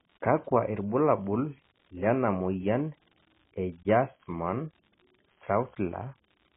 kakua irbulabol lena moyian e Gerstmann Straussler